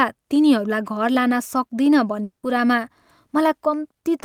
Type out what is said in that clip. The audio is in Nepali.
तिनीरूलाई घर लान सक्दिनँ भन्ने कुरामा मलाई कम्ती